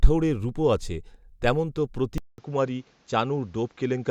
রাঠৌড়ের রুপো আছে, তেমন তো প্রতিমাকুমারী, চানুর ডোপ কেলেঙ্কারিও